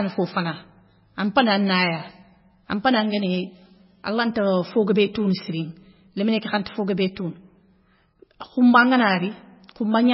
fo fana, an mpana na ya, an mpana nguéni alanta fo guébé tounou siring, léminé ké khante fo guébé tounou, khoumba ngana ri, khoumba gnani